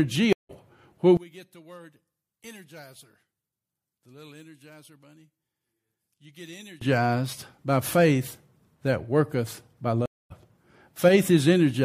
energio, where we get the word energizer. The little energizer bunny. You get energized by faith that worketh by love. Faith is